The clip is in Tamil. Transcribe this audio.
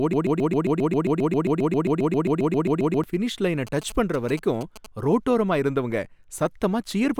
பினிஷ் லைன டச் பண்ற வரைக்கும் ரோட்டோரமா இருந்தவங்க சத்தமா சியர்